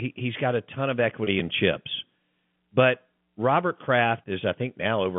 he, has got a ton of equity and chips, but Robert Kraft is I think now over